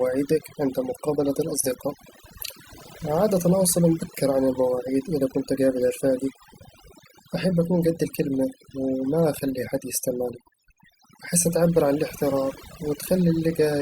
مواعيدك عند مقابلة الأصدقاء؟ عادةً أوصل مبكر عن المواعيد إذا كنت اقابل رفاقي أحب أكون قد الكلمة وما أخلي حد يستناني أحسها تعبر عن الاحترام وتخلي اللقاء